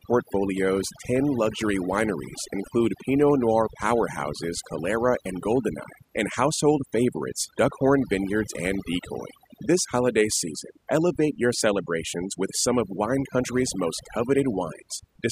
Portfolio's 10 luxury wineries include Pinot Noir powerhouses Calera and Goldeneye, and household favorites Duckhorn Vineyards and Decoy. This holiday season, elevate your celebrations with some of wine country's most coveted wines.